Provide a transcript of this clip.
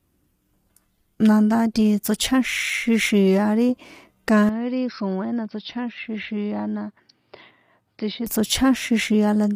na ndá nti tsochjáxin xia ri kaín ri xroe̱n na tsochjáxin xia na tsixin tsochjáin xia la